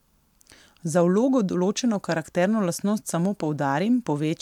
Za vlogo določeno karakterno lastnost samo poudarim, povečam,